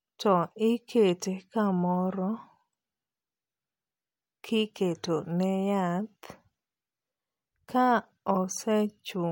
to ikete kamoro kiketo ne yath ka osechungore